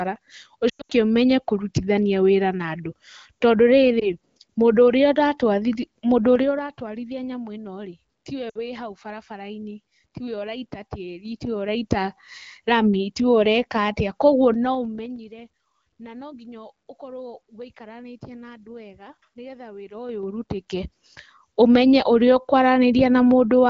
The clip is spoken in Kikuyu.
ũcoke ũmenye kũrutithania wĩra na andũ, tondũ rĩrĩ, mũndũ ũrĩa ũratwarithia nyamũ-ino rĩ, ti we ũrĩ hau barabara-inĩ, tiwe ũraita tĩri, tiwe ũraita rami, tiwe ũreka atĩa. Koguo no ũmenyire, na no nginya ũkorwo ũikaranĩtie na andũ wega, nĩgetha wĩra ũyũ ũrutĩke, ũmenye ũrĩa ũkwaranĩria na mũndũ